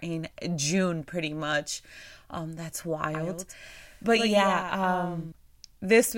in June pretty much. Um, that's wild. But yeah, um, this